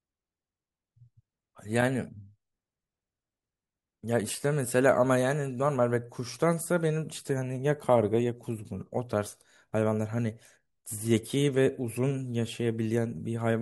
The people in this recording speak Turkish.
Yani Ya işte mesela ama yani normal ve kuştansa benim işte hani ya karga ya kuzgun o tarz hayvanlar hani zeki ve uzun yaşayabilen bir hayvan